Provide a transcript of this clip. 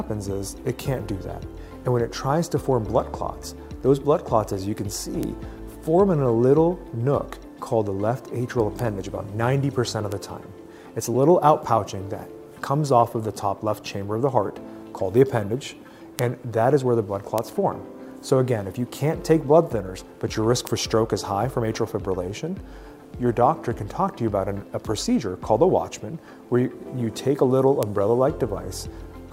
happens is it can't do that. And when it tries to form blood clots, those blood clots, as you can see, form in a little nook called the left atrial appendage about 90% of the time. It's a little outpouching that comes off of the top left chamber of the heart called the appendage. And that is where the blood clots form. So again, if you can't take blood thinners, but your risk for stroke is high from atrial fibrillation, your doctor can talk to you about an, a procedure called a watchman, where you, you take a little umbrella-like device,